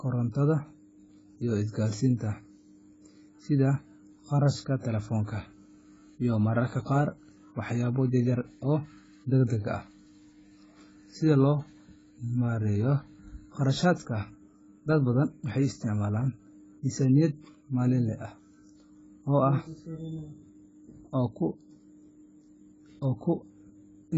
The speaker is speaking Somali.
korontada, isgaarsiinta sida kharashka taleefanka, iyo mararka qaar waxyaabo yar-yar oo degdeg ah. Si loo maareeyo kharashaadkaas, dad badan waxay isticmaalaan miisaaniyad maalinle ah, oo ay ku xadidaan